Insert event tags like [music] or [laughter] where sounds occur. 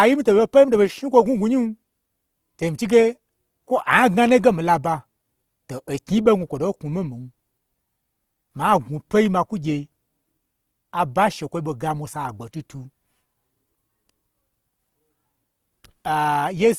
open mito ɓo shni kwo gnwugnwu nyi, che nu zhni mi chige kwo agna naye ge mii la ba, to oknyi yi ɓo n kwonu, kwo to knwu mii n miin, ma gnwu pei ma kwu gye aba n shekwoi ɓo ga musa agbetwu twu [hesitation] yeisu